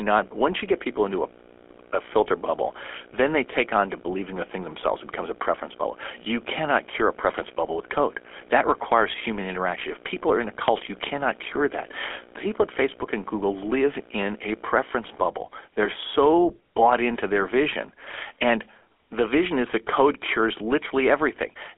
not, once you get people into a a filter bubble, then they take on to believing the thing themselves. It becomes a preference bubble. You cannot cure a preference bubble with code. That requires human interaction. If people are in a cult, you cannot cure that. People at Facebook and Google live in a preference bubble. They're so bought into their vision. And the vision is the code cures literally everything.